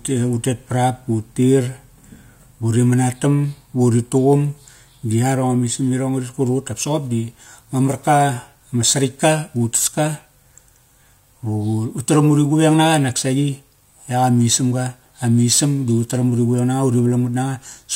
te, utet parap. Ba utir, buri manatam, ba uri tuqum. Di yarong amisam irong ngarit kurut dap soqop di ma marka ma saratk ka utas ka. Ba vu, utaram uri gueng naqa naksaqi, yak amisamga, amisam di utaram uri gueng nanga uri valangmat nanga.